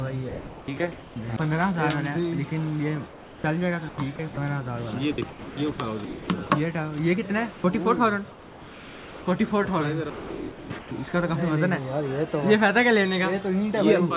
वही है ठीक है 15000 है लेकिन ये चल जाएगा तो ठीक है पंद्रह हज़ार वाला ये देखिए ये उठाओ देखिए ये उठाओ ये कितना है forty four thousand forty four thousand तो तो इसका तो काफ़ी वजन है ये तो फ़ायदा क्या लेने का ये